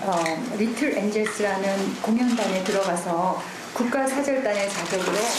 어, 리틀 엔젤스라는 공연단에 들어가서 국가사절단의 자격으로